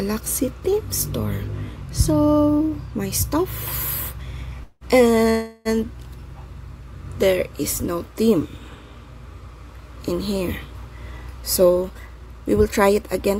galaxy theme store so my stuff and there is no theme in here so we will try it again